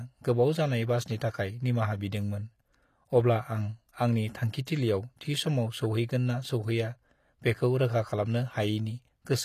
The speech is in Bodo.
गोबाव जानाय बासनि थाखाय निमाहा बिदोंमोन, अब्ला आं आंनि थांखिथिलियाव थि समाव सौहैगोन ना सौहैआ, बेखौ रोखा खालामनो हायैनि गोसो